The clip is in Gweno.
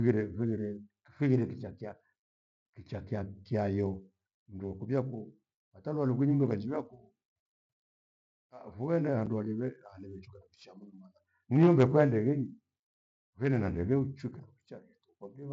hughwire tufithile kithachia. Ichakia kyayo mndu wakuviaku hata malughu inyi mndu kwanjivia ku- kha vughende handu ajeghe ah- nimechoka na kucha muu mada. Nioghe kwa ndeghenyi, viende na ndeghe- ou chuka kichaa gheto kwa viva